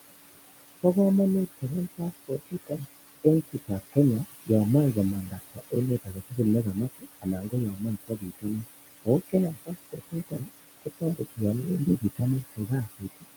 Bo komonut Kenyan passport ichuton en chitab Kenya yon Moe komanda kwo emet age agetugul nekamach I anan ko yon Moe kwo bitonin. Oko Kenyan passport initet kotoreti yon iwendi bitonin KO kasit I